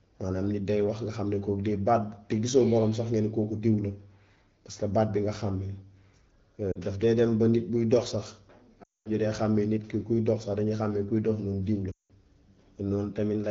maanaam nit day wax nga xam ne kook de baat, te gisoo boroom sax nga ne kook diw la paska baat bi nga xàmmee. Daf dee dem ba nit buy dox sax, ñu dee xàmmee nit ki kuy dox sax dañuy xàmme. Kuy dox, ñu ne diw la. Lool tamit la